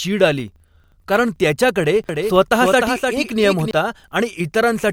चीड आली कारण त्याच्याकडे स्वतःसाठी एक नियम होता आणि इतरांसाठी